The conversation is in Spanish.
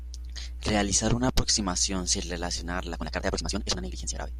Realizar una aproximación sin relacionarla con la carta de aproximación es una negligencia grave.